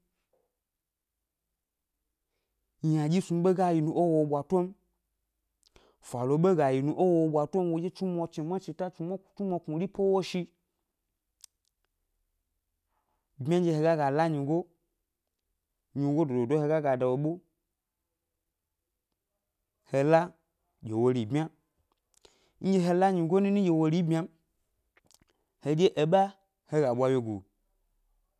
ynadyi snu ʻɓe ga yi nu é wo wo ɓato m, fa lo ɓe ga yi nu é wo wo bwato m, wodye chnimwa chnimwa cheta chni chnimwa knuri pe woshi. Bmya ndye he ga ga la nyigo, nyigo dododo he ga ga da wo ʻbe, he la, gi wo ʻri bmya, nɗye he la nyigo nini dye wo ʻri bmya m, hedye eɓa he ga bwa wyegu